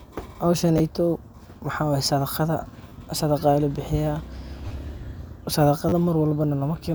Hawshaneydo waxawaye sadaqadha sadaqa aya labihiya, sadaqadha na marwalba lamakeeno